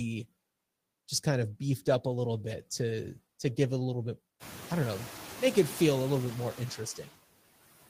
be just kind of beefed up a little bit to to give a little bit I don't know make it feel a little bit more interesting.